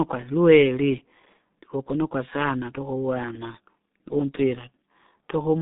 lwari, ndikukunokwa sana tukugwana, umpira,